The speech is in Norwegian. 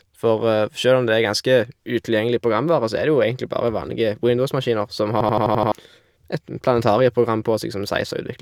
For sjøl om det er ganske utilgjengelig programvare, så er det jo egentlig bare vanlige Windows-maskiner som et m planetarieprogram på seg som Zeiss har utvikla.